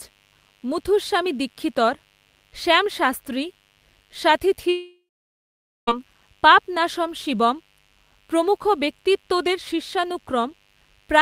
মুথুস্বামী দীক্ষিতর, শ্যাম শাস্ত্রী, স্বাথী পাপনাশম শিবন প্রমুখ ব্যক্তিত্বদের শিষ্যানুক্রম